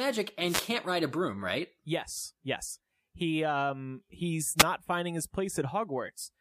magic and can't ride a broom, right? Yes. Yes. He um he's not finding his place at Hogwarts.